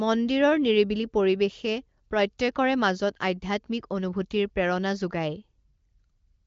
মন্দিৰৰ নিৰিবিলি পৰিবেশে প্ৰত্যেকৰে মাজত আধ্যাত্মিক অনুভূতিৰ প্ৰেৰণা যোগায়৷